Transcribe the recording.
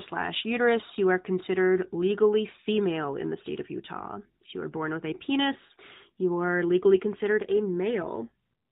slash uterus, you are considered legally female in the state of Utah. If you were born with a penis, you are legally considered a male.